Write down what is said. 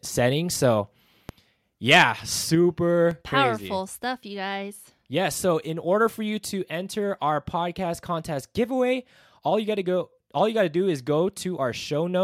setting. So, yeah, super powerful crazy. stuff, you guys. Yeah, so in order for you to enter our podcast contest giveaway, all you got to go all you got to do is go to our show